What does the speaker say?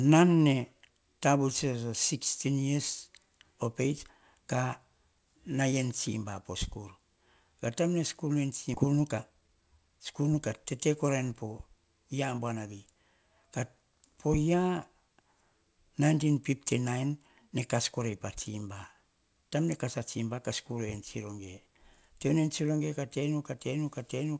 nan nene tavut o sixteen years of age. Ka nai en tsiboi po sikur. Taim nene sikur nu en tsiba, ka tete korai nu po ya buanavi po ya, nineteen fifty nine, nene kas karai pa tsiba. Taim nene kas a tsiba, ka sikur ei en tsiroge. taim nene tenu en tsiroge, katenu, ka, tenu, ka tenu